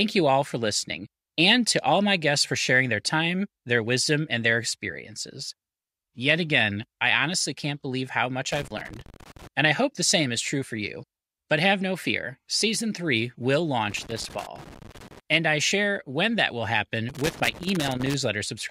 Thank you all for listening, and to all my guests for sharing their time, their wisdom, and their experiences. Yet again, I honestly can't believe how much I've learned, and I hope the same is true for you. But have no fear, season three will launch this fall. And I share when that will happen with my email newsletter